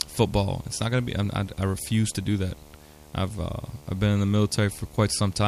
football. It's not going to be. I, I refuse to do that. I've uh, I've been in the military for quite some time